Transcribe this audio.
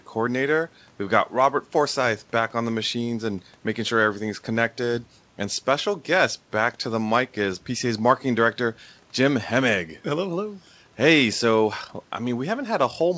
coordinator. We've got Robert Forsyth back on the machines and making sure everything's connected. And special guest back to the mic is PCA's marketing director, Jim Hemig. Hello, hello. Hey, so, I mean, we haven't had a whole